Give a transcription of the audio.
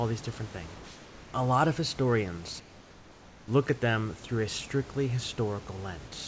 all these different things. A lot of historians look at them through a strictly historical lens